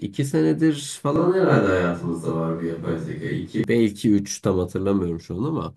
iki senedir falan herhalde hayatımızda var bu yapay zeka. İki belki üç tam hatırlamıyorum şu an ama